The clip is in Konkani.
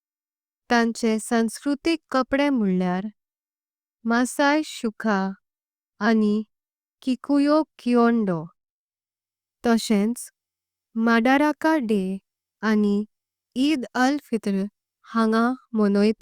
तांचे संस्कृतिक कपडे। म्होळ्ले मासाई शुका आनी किकुइयो किओंडो तसंच। मदारका डे आनी ईद अल-फितर हांगा मोनोइतात।